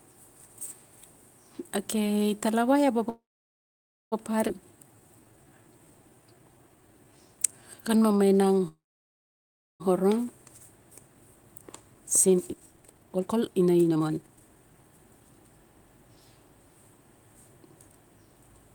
Ok, talawa ya ba papare xan mamainang orong sin xolxol in ainaman.